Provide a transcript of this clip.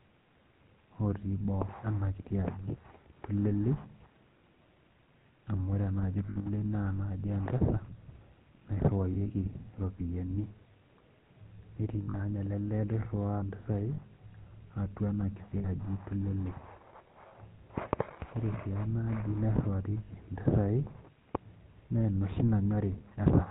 otii boo enaji tulelei amu ore enaaji tulelei na ene mpesa naitmriwakinyeki iropiyiani netii ninye ele lew niriwaa mpisai atua enakiti aji tulelei ore si enaaji nairiwakini mpisai na enoshi nanyori e